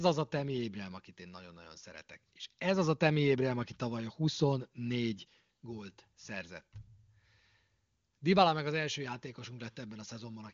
az a Temi Ébrehem, akit én nagyon-nagyon szeretek. És ez az a Temi Ébrehem, aki tavaly a 24 gólt szerzett. Dybala meg az első játékosunk lett ebben a szezonban, aki